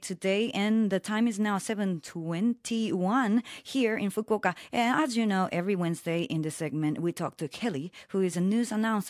today, and the time is now 721 here in Fukuoka. And as you know, every Wednesday in this segment, we talk to Kelly, who is a news announcer